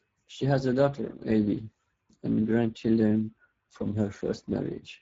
She has a daughter, Abi, and grandchildren, from her first marriage.